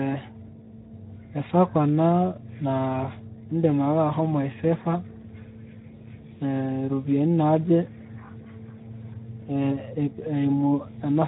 e sacco ena naa indim ake ashomo aiseefa iropiyiani naaje eimu ena